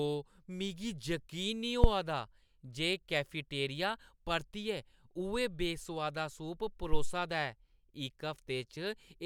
मिगी जकीन नेईं होआ दा जे कैफेटेरिया परतियै उ'ऐ बेसोआदा सूप परोसा दा ऐ। इक हफ्ते च